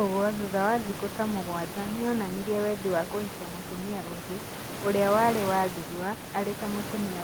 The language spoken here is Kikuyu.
ũguo, thutha wa thĩkũ ta mũgwanja, nĩ onanirie wendi wa kũhikia mũtumia ũngĩ, ũrĩa warĩ wa ndigwa, arĩ mũtumia